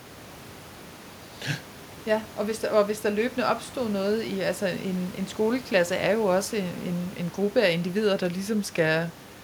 Ja, og hvis, der, og hvis der løbende opstod noget i, altså en, en skoleklasse er jo også en, en gruppe af individer, der ligesom skal